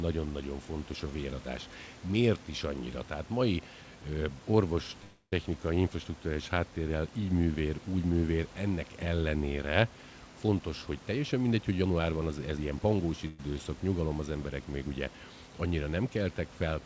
nagyon-nagyon fontos a véradás. Miért is annyira? Tehát mai orvos, technikai, és háttérrel, így művér, úgy művér, ennek ellenére fontos, hogy teljesen mindegy, hogy január van, az, ez ilyen pangós időszak, nyugalom, az emberek még ugye annyira nem keltek fel,